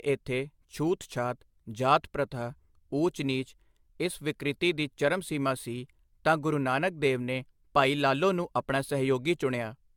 ਇੱਥੇ ਛੂਤਛਾਤ, ਜਾਤ ਪ੍ਰਥਾ, ਊਚ ਨੀਚ, ਇਸ ਵਿਕ੍ਰਿਤੀ ਦੀ ਚਰਮ ਸੀਮਾ ਸੀ, ਤਾਂ ਗੁਰੂ ਨਾਨਕ ਦੇਵ ਨੇ ਭਾਈ ਲਾਲੋ ਨੂੰ ਆਪਣਾ ਸਹਿਯੋਗੀ ਚੁਣਿਆ।